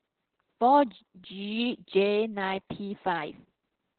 four G J nine P five